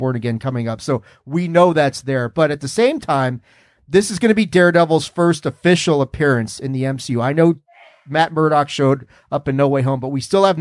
Born Again coming up. So we know that's there. But at the same time, this is going to be Daredevil's first official appearance in the MCU. I know Matt Murdock showed up in No Way Home, but we still have